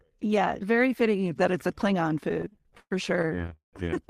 Yeah, very fitting that it's a Klingon food for sure. Yeah, yeah.